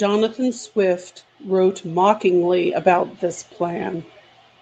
Jonathan Swift wrote mockingly about this plan.